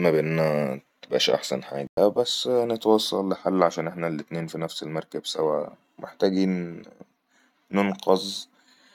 ما بيننا تبقى اش احسن حاجة بس نتواصل لحل عشان احنا الاتنين في نفس المركب سوا محتاجين ننقظ